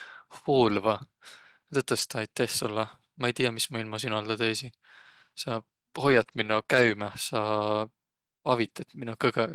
huulva. Tõtõstõ aiteh sullõ, maq ei tiiäq, mis maq ilma sinoldaq teesiq. Saq hoiat minno käümäh, saq avitat minno kõgõga.